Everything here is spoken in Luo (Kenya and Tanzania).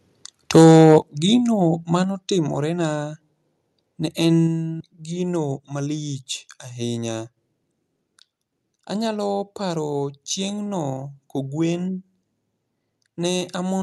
To gino mane otimore na ne en gino malich ahinya. Anyalo paro chieng' no kogwen, ne amondo